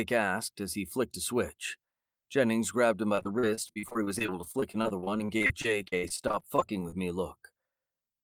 asked as he flicked a switch. Jennings grabbed him by the wrist before he was able to flick another one and gave Jake a stop fucking with me look.